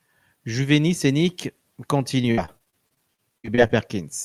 Juveni senique… continua Hubert Perkins.